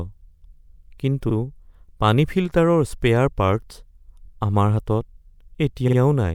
কিন্তু পানী ফিল্টাৰৰ স্পেয়াৰ পাৰ্টছ্ আমাৰ হাতত এতিয়াও নাই (সেৱা